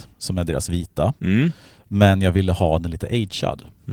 som är deras vita. Mm. Men jag ville ha den lite agead. Mm.